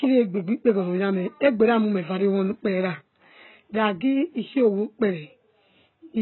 okile ogbebi ekpekholo yame ogbeoya mumeli revaro owa onu kpele la, lagi ikhiogwe ukpole